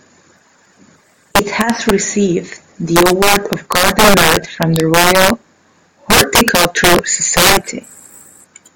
It has received the Award of Garden Merit from the Royal Horticultural Society.